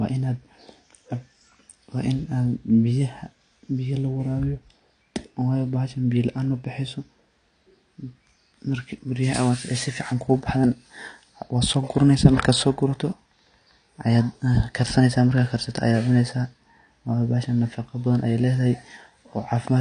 waa in an bixiyaha biya logu warabiyo wayo bahashan biya laan mabaheso marki biyaha warabiso oo si ficana kugu baxdana wan so guranesa , markad so gurato waad kar sanesa markad karsato ayad cunesa waayo bahasha nafaqo badan ayey ledahay oo cafimadka